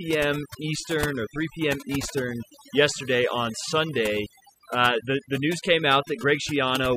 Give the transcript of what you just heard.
p.m. Eastern or 3 p.m. Eastern yesterday on Sunday, uh, the the news came out that Greg Schiano